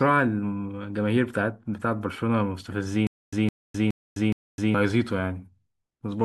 بصراحة الجماهير بتاعت بتاعت برشلونة مستفزين كانوا هيزيطوا يعني بس